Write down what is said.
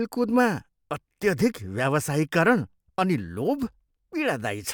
खेलकुदमा अत्यधिक व्यावसायीकरण अनि लोभ पीडादायी